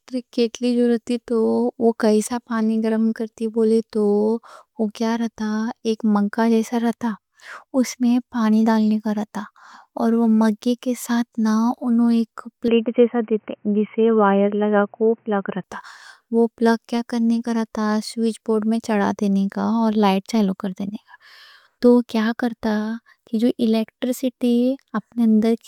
کیٹلی جو رہتی تو وہ کیسا پانی گرم کرتی بولے تو۔ وہ کیا رہتا، ایک مگہ جیسا رہتا اس میں۔ پانی ڈالنے کا رہتا اور وہ مگے کے ساتھ انہوں ایک پلیٹ جیسا دیتے جسے وائر لگا کو پلگ رہتا۔ وہ پلگ کیا کرنے کا رہتا، سوئچ بورڈ میں چڑھا دینے کا اور لائٹ چالو کر دینے کا۔ تو کیا کرتا، جو الیکٹریسٹی اپنے اندر